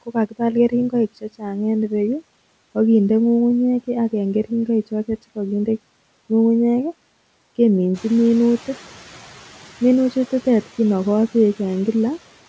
Kokakibal keringoik che chang en ireyu ak kinde ng'ung'unyek ak en keringoik chotet che koginde ng'ung'nyek ii keminchi minutik. Minutichuto kinogo beek kila